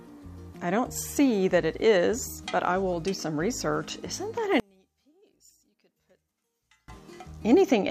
I don't see that it is, but I will do some research. Isn't that a neat piece? You could put anything